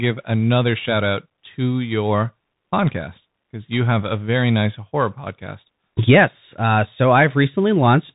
give another shout out to your podcast? because you have a very nice horror podcast. Yes. Uh, so I've recently launched